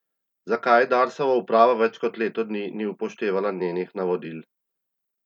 Zakaj Darsova uprava več kot leto dni ni upoštevala njenih navodil?